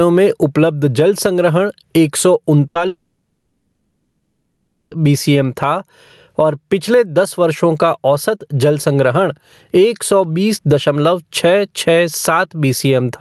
में उपलब्ध जल संग्रहण एक सौ उनतालीस बीसीएम था और पिछले दस वर्षों का औसत जल संग्रहण एक सौ बीस दशमलव छः छः सात बीसीएम